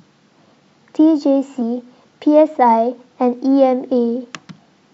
T J C P S I and E M A